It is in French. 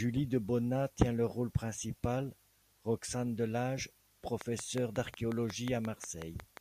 Julie de Bona tient le rôle principal, Roxane Delage, professeur d'archéologie à Marseille.